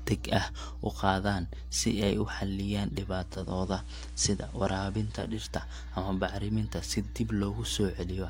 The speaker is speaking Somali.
ah qaadaan si ay u xalliyaan dhibaatada, sida waraabinta dhirta ama bacriminta si dib loogu soo celiyo